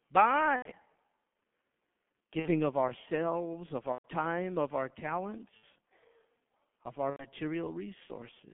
by giving of ourselves, of our time, of our talents, of our material resources